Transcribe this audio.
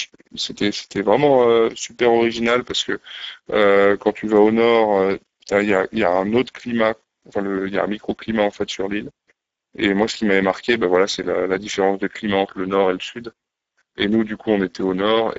c'était, c'était vraiment euh, super original parce que euh, quand tu vas au nord, euh, putain, il y a, il y a un autre climat, enfin le, il y a un microclimat en fait sur l'île. Et moi, ce qui m'avait marqué, ben voilà, c'est la, la différence de climat entre le nord et le sud. Et nous, du coup, on était au nord